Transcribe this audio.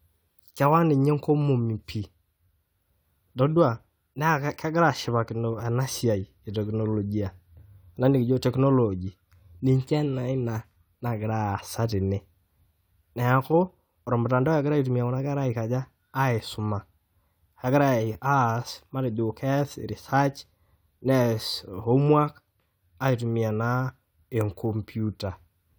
kewang' ninye nkomomi pii, itadua naa kegira aashipatakino ena siaai etekinoloji ana nikijo teknolooji ninche naa ina nagira aasa tene, naaku ormutandao egira aitumiya kuna kerra aikoja aisuma, egira aasa matejo keas research neas homework aitumiya naa enkompyuta.